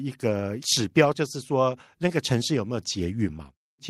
一个指标就是说那个城市有没有捷运嘛。其